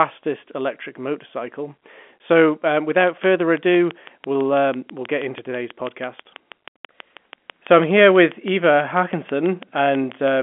fastest electric motorcycle. So, um, without further ado, we'll um, we'll get into today's podcast. So I'm here with Eva Hakansson, and um,